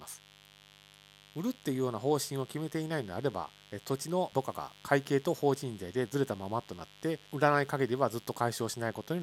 ます。売るっていうような方針を決めていないのであれば、土地のこ価が会計と法人税でずれたままとなって、売らない限りはずっと解消しないことに